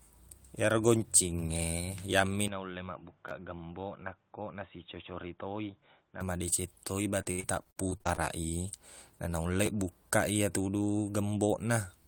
Iyaro goncing e, iyammi naulle mabbukkaq gembok nakko nasicocok ri to i, namadeceng to i batetaq putaraq i, na naulle bukkaq i iyatudu gembokna.